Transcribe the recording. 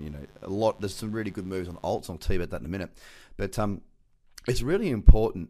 you know, a lot, there's some really good moves on alts, I'll tell you about that in a minute. But um, it's really important